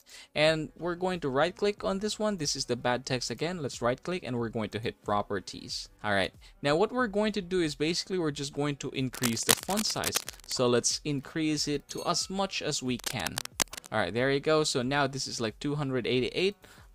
and we're going to right click on this one this is the bad text again let's right click and we're going to hit properties all right now what we're going to do is basically we're just going to increase the font size so let's increase it to as much as we can all right, there you go. So now this is like 288.